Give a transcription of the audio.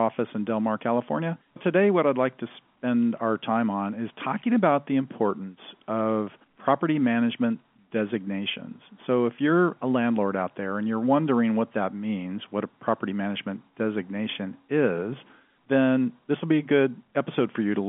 office in Del Mar, California. Today, what I'd like to spend our time on is talking about the importance of property management designations. So, if you're a landlord out there and you're wondering what that means, what a property management designation is, then this will be a good episode for you to